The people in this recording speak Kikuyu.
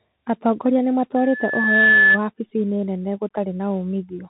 Atongoria nĩmatwarĩte ũhoro ũyũ wabici-inĩ nene gũtarĩ na ũmithio